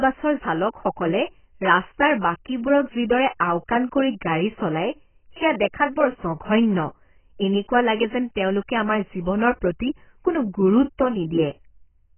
বাছৰ চালকসকলে ৰাস্তাৰ বাকীবোৰক যিদৰে আওকাণ কৰি গাড়ী চলাই সেয়া দেখাত বৰ জঘন্য। এনেকুৱা লাগে যেন তেওঁলোকে আমাৰ জীৱনৰ প্ৰতি কোনো গুৰুত্ব নিদিয়ে।